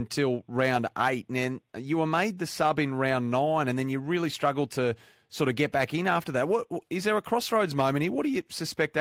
until round eight, and then you were made the sub in round nine, and then you really struggled to sort of get back in after that. What is there a crossroads moment here? What do you suspect